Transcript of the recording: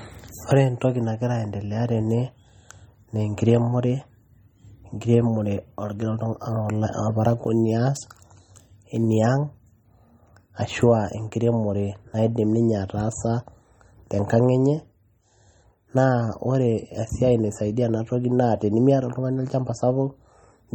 Ore entoki nagira aiendelea tene naa enkiremore egira orparakuoni aas eniang arashu aa enkiremore naidim ninye aa ataasa te nkang enye naa ore esia naisaidia enatoki naa tenimiata oltung'ani olchamba sapuk